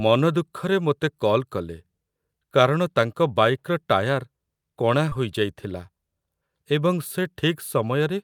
ମନ ଦୁଃଖରେ ମୋତେ କଲ୍ କଲେ କାରଣ ତାଙ୍କ ବାଇକ୍‌ର ଟାୟାର୍ କଣା ହୋଇଯାଇଥିଲା ଏବଂ ସେ ଠିକ୍ ସମୟରେ